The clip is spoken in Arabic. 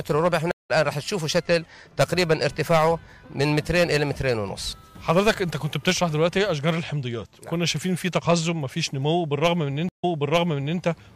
متر وربع هناك الان راح تشوفوا شتل تقريبا ارتفاعه من مترين الى مترين ونص حضرتك انت كنت بتشرح دلوقتي اشجار الحمضيات نعم. كنا شايفين في تقزم مفيش نمو بالرغم من ان انت